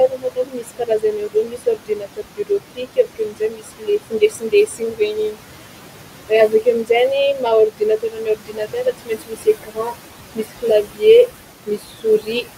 malôha misy karazany aroa: misy ordinateur bureautique avy akeo amin-jay misy le findesindesiny regny; avy akeo amin-jainy maha-ordinatera ny ordinatera tsy maintsy misy écran, misy clavier, misy souris